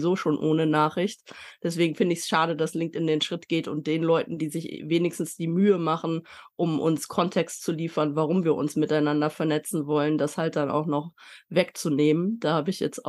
schon ohne Nachricht. Deswegen finde ich es schade, dass LinkedIn den Schritt geht und den Leuten, die sich wenigstens die Mühe machen, um uns Kontext zu liefern, warum wir uns miteinander vernetzen wollen, das halt halt dann auch noch wegzunehmen. Da habe ich jetzt